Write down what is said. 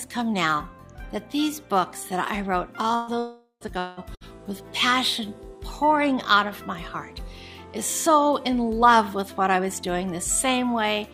come now that these books that I wrote all those ago with passion pouring out of my heart is so in love with what I was doing the same way